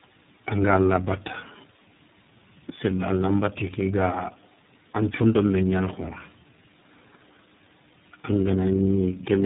angalah bata, séli allanbaté ké ga an thiondomé gna nokhoŋa, anganagni